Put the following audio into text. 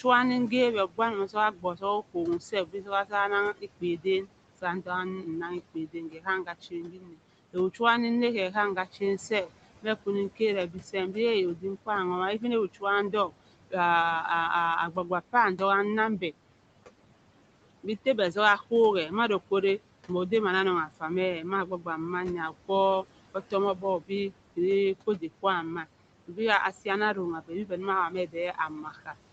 nwa ni kewe obok abua gha otok ocho m sef obi tima ekpe eden sa ntogh m-kpe eden, wa chi ne ke ka achen nja, ewi kwu ya nse ki chin se mi na kwu nkere be sep mbi ahh! Odim-kwa wuma, even ewi-kwu wa ntog agba-agba pam nmam beh mi tah beh atok okuhe mando obe ma ode mina anong efa ma agba agba ma ya, kwu otom obok obi giri kwa-ode kwam ya, obiama asie,